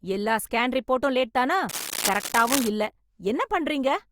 எல்லா ஸ்கேன் ரிப்போர்ட்டும் லேட் தானா? கரெக்ட்டாவும் இல்லை. என்ன பண்ணறீங்க?